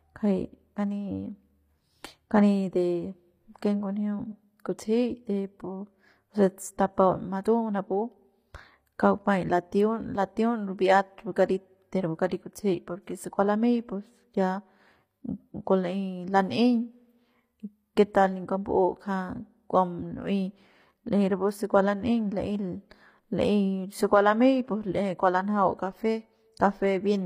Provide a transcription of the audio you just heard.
kjay kani kani de ken ngunjiu kutsejey de napu se stapau matu napu kauk paiñ latiun latiun bi'iat rapu karit de rapu karit kutsejeik porque se kua lamey pus ya kua la'ey lan'eiñ que tal ni kua mbu'u ja kua lu'uey l'eje rapu se kua lan'eiñ la'ey la'ey se kua lamey l'eje pus kua lanjau café café jay bien